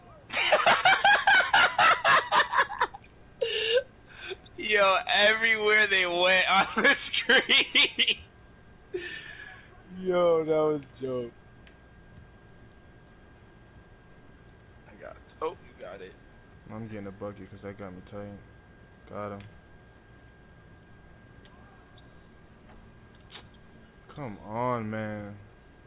everywhere they went on the screen. Yo, that was joke. I got. It. Oh, you got it. I'm getting a bucket because that got me tight. Got him. Come on, man.